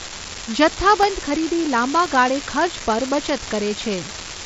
જથ્થાબંધ ખરીદી લાંબા ગાળે ખર્ચ પર બચત કરે છે.